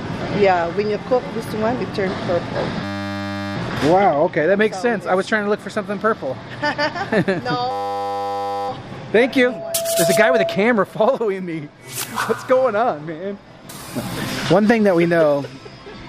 Yeah, when you cook this one, it turns purple. Wow, okay, that makes so sense. I was trying to look for something purple. no. Thank you. There's a guy with a camera following me. What's going on, man? One thing that we know